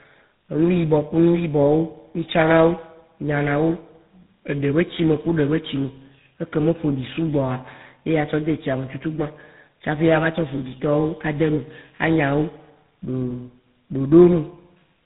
Énu yibɔ ku énu yibɔwo, mi tsanawo nyanawo. Eɖe bé tsimɛ ku eɖe bé tsimɛ. Eke me ƒoɖi sugbɔ oa, yé a tsɔ dé tsiame tsutsugbã tsaĎ a tsɔ ƒoɖitɔwó a démè. A nya wo ɖo ɖoɖonu,